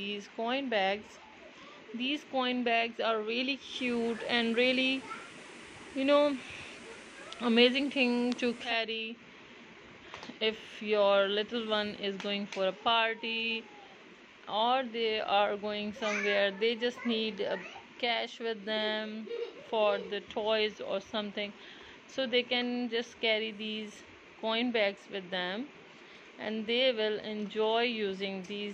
these coin bags these coin bags are really cute and really you know amazing thing to carry if your little one is going for a party or they are going somewhere they just need uh, cash with them for the toys or something so they can just carry these coin bags with them and they will enjoy using these